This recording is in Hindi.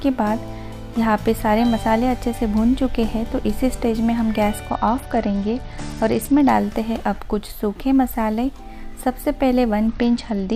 के बाद यहाँ पे सारे मसाले अच्छे से भून चुके हैं तो इसी स्टेज में हम गैस को ऑफ़ करेंगे और इसमें डालते हैं अब कुछ सूखे मसाले सबसे पहले वन पिंच हल्दी